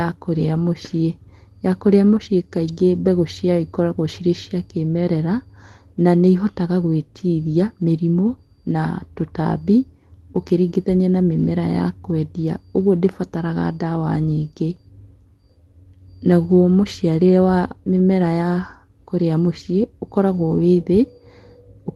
ya kũria mũciĩ. Ya kũria mũciĩ kaingĩ mbegũ ciayo cikoragwo cirĩ cia kĩmerera na nĩihotaga gwĩtiria mĩrimũ na tũtambi ũkĩringithania na mĩmera ya kwendia ũgũo ndĩbarataga ndawa nyingĩ. Naguo mũciarĩre wa mimera ya kũria mĩciĩ ũkoragwo ũrĩ thĩ